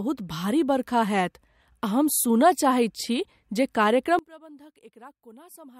बहुत भारी बरखा होयत आ हम सुनय चाहैत छी जे कार्यक्रम प्रबंधक एकरा कोना